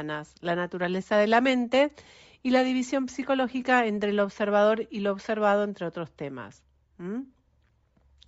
humanas, la naturaleza de la mente y la división psicológica entre el observador y lo observado, entre otros temas.